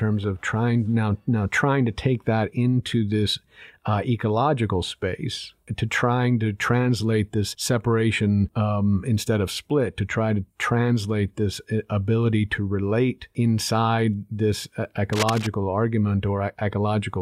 terms of trying now now trying to take that into this uh, ecological space to trying to translate this separation um, instead of split to try to translate this uh, ability to relate inside this uh, ecological argument or uh, ecological